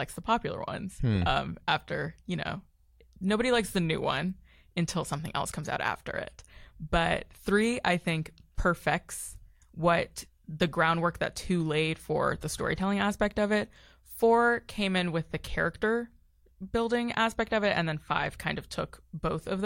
likes the popular ones. Hmm. Um, after you know nobody likes the new one until something else comes out after it. But three, I think, perfects what the groundwork that two laid for the storytelling aspect of it. Four came in with the character building aspect of it, and then five kind of took both of